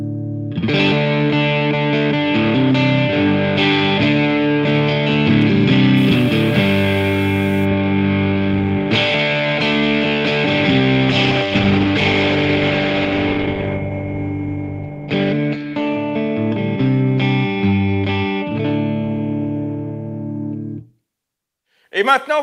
Et maintenant,